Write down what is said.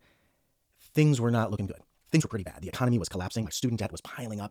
things were not looking good. Things were pretty bad. The economy was collapsing. My student debt was piling up.